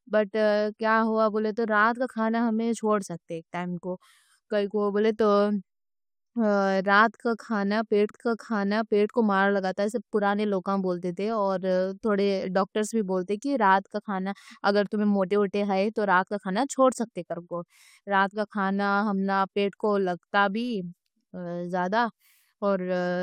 بٹ کیا ہوا بولے تو رات کا کھانا ہمنا چھوڑ سکتے ایک ٹائم کو۔ کائیں کوں بولے تو رات کا کھانا پیٹ کو مار لگاتا، ایسے پرانے لوگاں بولتے تھے اور تھوڑے ڈاکٹرز بھی بولتے کہ رات کا کھانا اگر تمہیں موٹے اٹھے تو رات کا کھانا چھوڑ سکتے۔ رات کا کھانا ہمنا پیٹ کو۔ لگتا بھی زیادہ اور